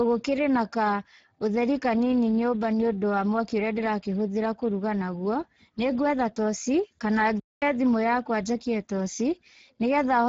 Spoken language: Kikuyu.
gũkĩrĩ na kaũtheri kanini nyũmba nĩũndũ wa mwaki ũrĩa ndĩrakĩhũthĩra kũruga nagwo, nĩnguetha toci kana ngĩoye thimũ yakwa njakie toci nĩgetha